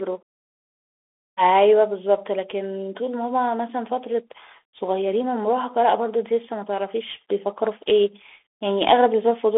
أيوة بالظبط لكن طول ما هما مثلا فترة صغيرين ومراهقة لأ برضه انت لسه ما تعرفيش بيفكروا في ايه يعني أغلب اللي سبب فضول